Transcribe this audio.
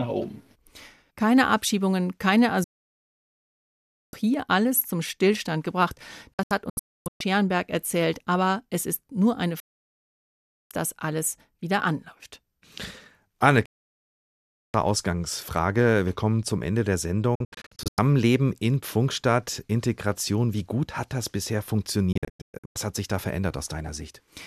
nach oben. Keine Abschiebungen, keine hier alles zum Stillstand gebracht. Das hat uns Timo Schernberg erzählt. Aber es ist nur eine das alles wieder anläuft. Anne, unserer Ausgangsfrage. Wir kommen zum Ende der Sendung. Zusammenleben in Pfungstadt, Integration, wie gut hat das bisher funktioniert? Was hat sich da verändert aus deiner Sicht?